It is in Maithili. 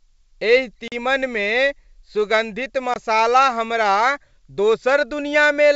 एहि तीमन मे सुगन्धित मसाला हमरा दोसर दुनियामे